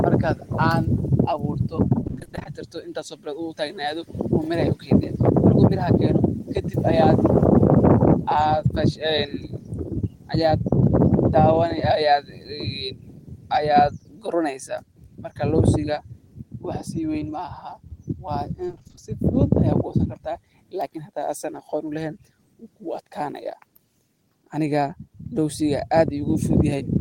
in ay adkaysato marka aadan hore ugu qalin jebineyn farsamooyinka lagu goosado lawska si sax ah, sidaas darteed waxaa muhiim ah in aad barato habka saxda ah ee goosashada iyo in aad isticmaasho